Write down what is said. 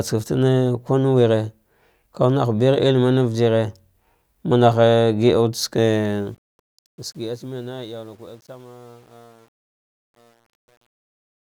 guskefreama ka we kan bar thmennvijire manahe gida wuddi shike sheke giɗatsa melnana iyalwa kuate kwaa aul tsama darasatsa